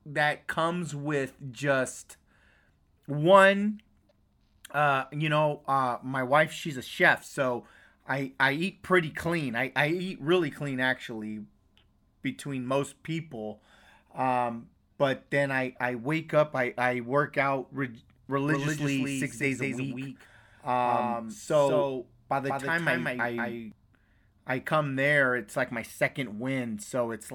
that comes with just one uh you know uh my wife she's a chef, so I I eat pretty clean. I I eat really clean actually between most people. Um but then I, I wake up, I, I work out re- religiously six days a week. Um, so by the time I, I, I come there, it's like my second win. So it's